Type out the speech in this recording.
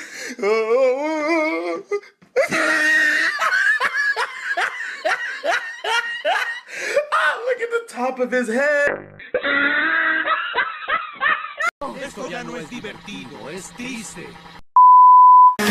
look at the top of his head. Esto ya no es divertido, es triste.